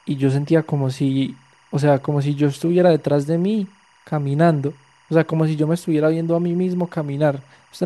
y yo sentía como si, o sea, como si yo estuviera detrás de mí caminando. O sea, como si yo me estuviera viendo a mí mismo caminar. ¿A ¿Usted